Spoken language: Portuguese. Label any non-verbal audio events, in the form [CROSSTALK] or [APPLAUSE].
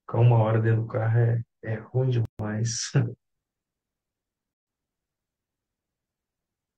ficar uma hora dentro do carro é, é ruim demais. [LAUGHS]